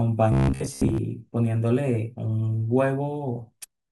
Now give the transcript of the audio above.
acompañan que si poniéndole un huevo.